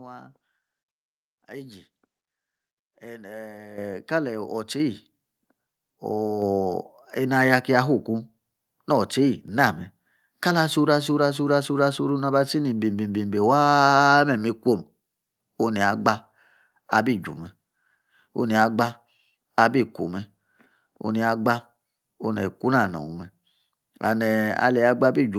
waa yigi eni ayo kia fuku no otsaa'niname kali asoru. asoru. asoru. asoru na sa si nimbimbim be waa meme ikwom nia agbaa abi jume. inia agba abikume onia agba oni yi kuna name and eh! alia agba abi